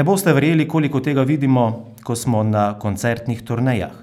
Ne boste verjeli, koliko tega vidimo, ko smo na koncertnih turnejah!